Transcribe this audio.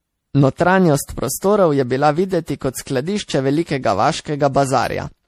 Notranjost prostorov je bila videti kot skladišče velikega vaškega bazarja.